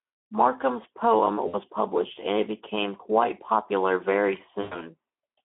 Markham's poem was published, and it became quite popular very soon.